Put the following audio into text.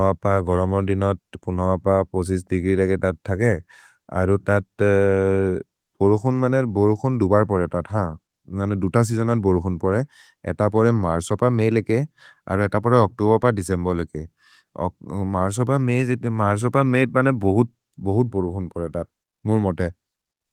अप गरम दिनत्, पुन्हो अप पछ्हिस् देग्री लेगे तत् थगे। अरु तत् बोरोखोन् मने बोरोखोन् दुबर् परे तत् थ, ननु दुत सेअसोनन् बोरोखोन् परे, एत परे मर्स् अप मेय् लेके। अरु एत परे ओच्तोबेर् अप देचेम्बेर् लेके, मर्स् अप मेय् जित्ने, मर्स् अप मेय् बने बहुत्, बहुत् बोरोखोन् परे तत्। मुर्म ते,